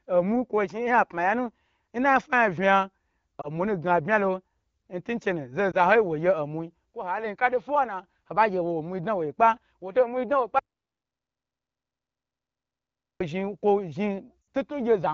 omu kwo zhni oyan apma yan na n na yan fa yan vna omu nu gna byalo nting chenu za zaho yi wo ye omwi kwa ha lo yinkado fuwa na ho ba gye wo ma dna woi kpa, woto mu dna wo kpa zhni kwo zhni tnu tnu ngya zayi